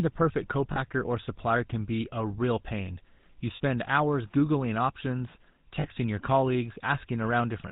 the perfect copacker or supplier can be a real pain. You spend hours Googling options, texting your colleagues, asking around different